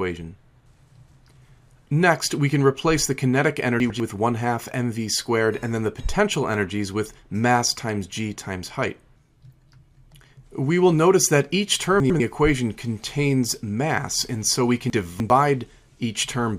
equation. Next, we can replace the kinetic energy with 1 half mv squared and then the potential energies with mass times g times height. We will notice that each term in the equation contains mass, and so we can divide each term